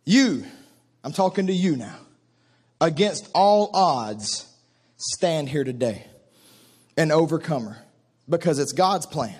You, I'm talking to you now, against all odds, stand here today an overcomer because it's God's plan.